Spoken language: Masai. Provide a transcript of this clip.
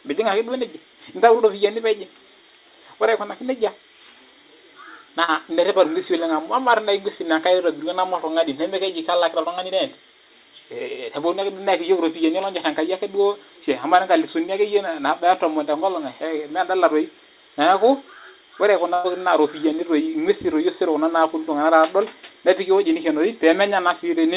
mijing' ake duo nejia ntau iropiyani paa ijing' ore aikunaki nejia naa inetipat ing'wesi oleng amuu amaa tii naaji ing'wesin naa enkai naitobira nema oltungani nemeji kelak oltungani rent neponu neyaki iyook iropiyani olonyor enkai akee duo shiee amaa tii inkalusuni naabaya tomon tenkolong' mee endala toi nekuu oree kuna tokitin naa iropiyani toii ing'wesi kuna osero naaponu iltung'anak aadol nepiki eweji nekenori pee menya naa sii